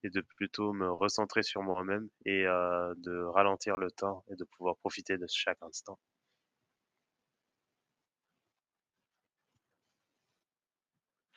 et de plutôt me recentrer sur moi-même et euh, de ralentir le temps et de pouvoir profiter de chaque instant.